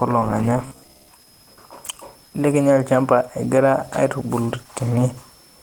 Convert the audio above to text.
enkolong' anya. Elelek ninye olchamba egira aitubulu tene.